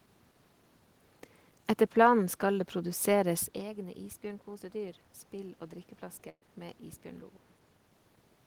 Etter planen skal det produseres egne isbjørnkosedyr , spill og drikkeflasker med isbjørnlogoen.